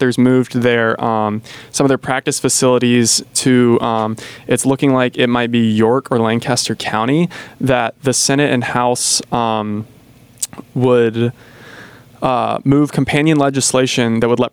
moved their um, some of their practice facilities to, um, it's looking like it might be York or Lancaster County, that the Senate and House um, would uh, move companion legislation that would let